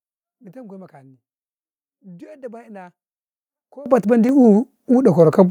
mentau mangay ma kan ni duk yadda ma inaa ko fati maddi'u'u ɗa kwarau,